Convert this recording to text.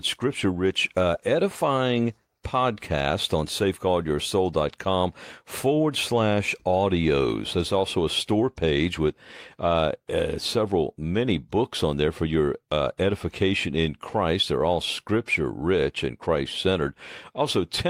scripture rich, uh, edifying podcast on safeguardyoursoul.com forward slash audios. There's also a store page with uh, uh, several, many books on there for your uh, edification in Christ. They're all scripture rich and Christ centered. Also, tens